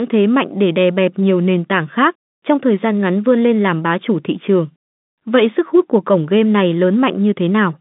thế mạnh để đè bẹp nhiều nền tảng khác trong thời gian ngắn vươn lên làm bá chủ thị trường. Vậy sức hút của cổng game này lớn mạnh như thế nào?